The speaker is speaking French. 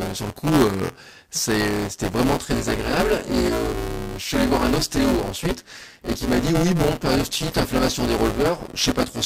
euh, sur le coup euh, c'était vraiment très désagréable et je suis allé voir un ostéo ensuite et qui m'a dit oui bon périostite, inflammation des releveurs je sais pas trop ce